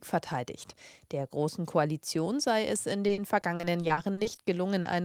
verteidigt. Der Großen Koalition sei es in den vergangenen Jahren nicht gelungen, eine